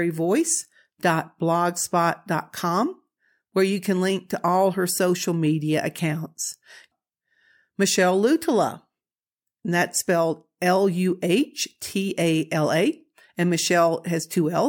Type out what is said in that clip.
Voice blogspot.com where you can link to all her social media accounts. Michelle Luhtala, and that's spelled L U H T A L A, and Michelle has two L's.